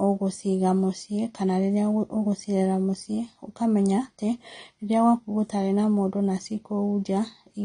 ũgũciga mũciĩ kana rĩrĩa ũgũcĩrere mũciĩ ũkamenya atĩ rĩrĩa gwakũgũtarĩ na mũndũ na cikũu nja